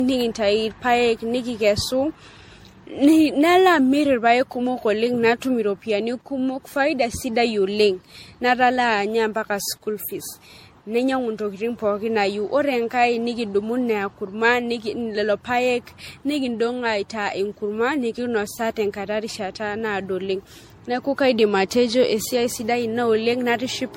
nikintai irpayek nikikesu ni nalo amirr irpayek kumok oleng natum iropiyiani kumok faida sidai oleng natalaa inye mpaka school fees nainyiang'u intokiting pookin nayieu ore enkae nikidumu ina kurma niki lelo payek nikindong aitaa enkurma nikinosaa tenkata erishata naado oleng neeku kaidim atejo esiai sidai ina oleng